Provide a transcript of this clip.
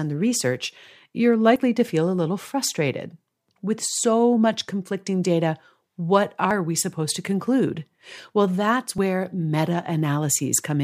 on the research, you're likely to feel a little frustrated. With so much conflicting data, what are we supposed to conclude? Well, that's where meta analyses come